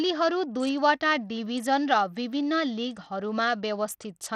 टोलीहरू दुईवटा डिभिजन र विभिन्न लिगहरूमा व्यवस्थित